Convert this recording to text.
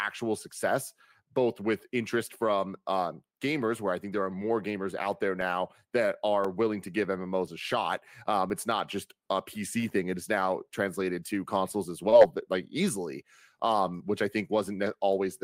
actual success both with interest from um, gamers, where I think there are more gamers out there now that are willing to give MMOs a shot. Um, it's not just a PC thing; it is now translated to consoles as well, but like easily, um, which I think wasn't always